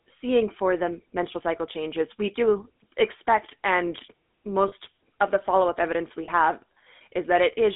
seeing for the menstrual cycle changes, we do expect, and most of the follow up evidence we have is that it is